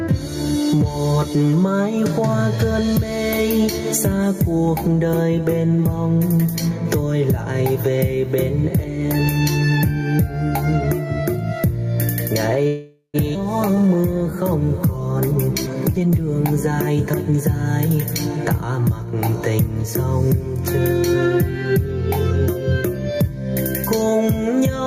mãi qua cơn mê xa cuộc đời bên bóng tôi lại về bên em ngày gió mưa không còn trên đường dài thật dài ta mà